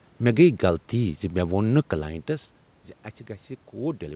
مےٚ گٔیہ غلطی ز مےٚ ووٚن نہٕ کلاینٹس زِ اسہ گژھِ کوڈ